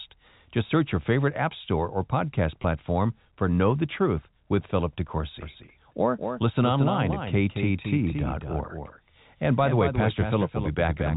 Just search your favorite app store or podcast platform for Know the Truth with Philip DeCourcy or listen online at ktt.org. And by the way, Pastor Philip will be back in a